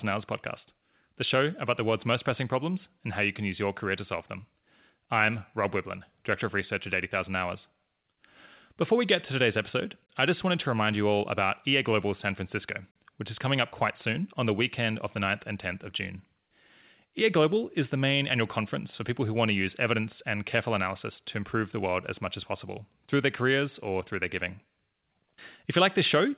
Hours Podcast, the show about the world's most pressing problems and how you can use your career to solve them. I'm Rob Wiblin, Director of Research at 80,000 Hours. Before we get to today's episode, I just wanted to remind you all about EA Global San Francisco, which is coming up quite soon on the weekend of the 9th and 10th of June. EA Global is the main annual conference for people who want to use evidence and careful analysis to improve the world as much as possible, through their careers or through their giving. If you like this show,